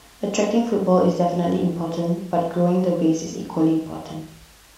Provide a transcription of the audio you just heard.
attracting footfall is definitely important but growing the base is equally important